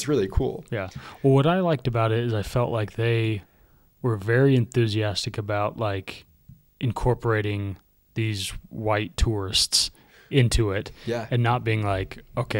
really cool. Yeah. Well, what I liked about it is I felt like they were very enthusiastic about like incorporating these white tourists into it. Yeah. And not being like, okay,